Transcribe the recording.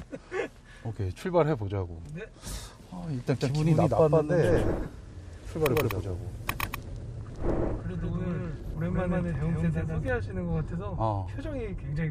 오케이 출발해 보자고. 네. 어, 일단 기분이 나빴는데 출발해 보자고. 그래도 오늘 오랜만에 대형 세단 소개하시는 것 같아서 어. 표정이 굉장히